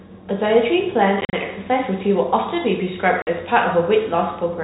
a dietary plan and exercise routine will often be prescribed as part of a weight loss programme